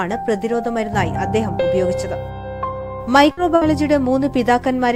പ്രതിരോധ മരുന്നായി അദ്ദേഹം ഉപയോഗിച്ചത് മൈക്രോബയോളജിയുടെ മൂന്ന് പിതാക്കന്മാരിൽ